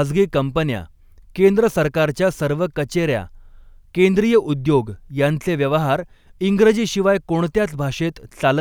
खाजगी कंपन्या, केंद्र सरकारच्या सर्व कचेऱ्या, केंद्रीय उद्योग यांचे व्यवहार इंग्रजीशिवाय कोणत्याच भाषेत चालत